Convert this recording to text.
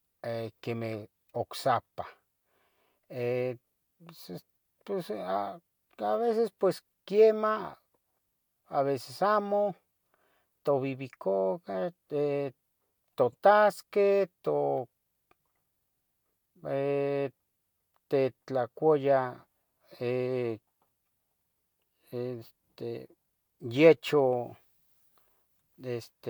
eh quemeh ocsapah. ps, pos a veces quiemah, a veces amo, tovivico ah, eh, totasqueh, o eh, tetlacoyan eh, este yiecho de este